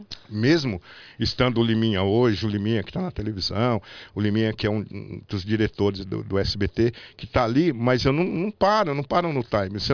Mesmo estando o Liminha hoje, o Liminha que está na televisão, o Liminha que é um dos diretores do, do SBT, que está ali, mas eu não, não paro, eu não paro no time. Você